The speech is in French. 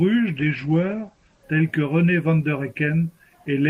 Bruges des joueurs tels que René Vandereycken et